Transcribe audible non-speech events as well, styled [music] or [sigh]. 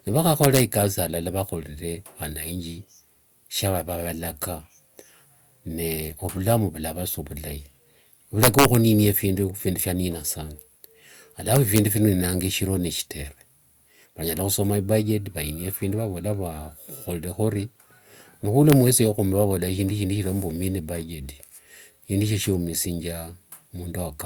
Nivakhakhola ikasi andala, vakhorere vananchi shiavava nivavalaka. Ne vulamu vwalava sa vulai. Vuleka wa khuninia phindu, phindu phianina sana. Alafu phindu vininanga eshiro neshitere. Vanyala khusoma i budget, vainia phindu vavola. [hesitation] Nikhula mwesi ekhumi ni ibudget, sindu eshio shiumisingia mundu wa